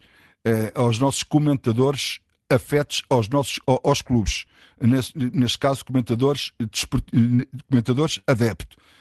eh, aos nossos comentadores afetos aos nossos aos clubes, neste, neste caso comentadores, comentadores adepto.